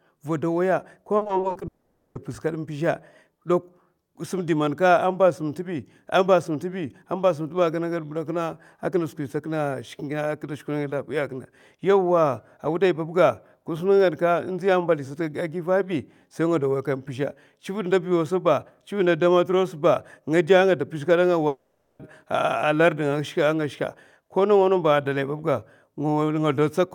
rada waya ko amama a pizh kadin pizha dak simidi man ka a mba sim tibi amba sim tibi a kina gad s aka a kina skwisa a kina shikina a wiya a kina lawa wudai babga kina suna gadke in nziya a mbali sata a givabi sai nga da waiya kam pizha tsivid na damaturusa. Ba nga da nga da pizh kada a nga warda lard nga, a nga shka ko nawa nawa bad alai babga nga sldatsa